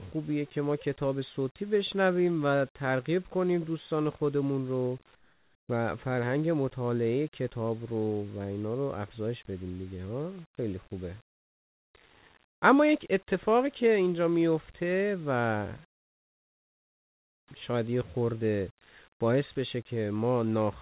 خوبیه که ما کتاب صوتی بشنویم و ترغیب کنیم دوستان خودمون رو و فرهنگ مطالعه کتاب رو و اینا رو افزایش بدیم دیگه ها خیلی خوبه اما یک اتفاقی که اینجا میفته و شادی خورده باعث بشه که ما